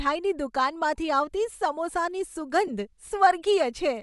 મીઠાઈની દુકાનમાંથી આવતી સમોસાની સુગંધ સ્વર્ગીય છે.